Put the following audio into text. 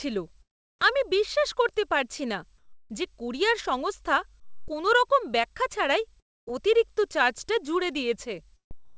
ছিল; আমি বিশ্বাস করতে পারছি না যে কুরিয়ার সংস্থা কোনওরকম ব্যাখ্যা ছাড়াই অতিরিক্ত চার্জটা জুড়ে দিয়েছে।